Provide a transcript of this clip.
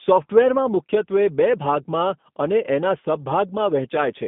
સોફ્ટવેરમાં મુખ્યત્વે બે ભાગમાં અને એના સબભાગમાં વહેચાય છે.